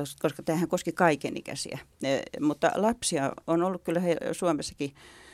koska tähän koski kaikenikäisiä. E, mutta lapsia on ollut kyllä Suomessakin